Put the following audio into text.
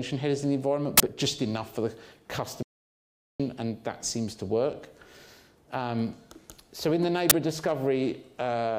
headers in the environment, but just enough for the customers And that seems to work. Um, so in the neighbor discovery uh,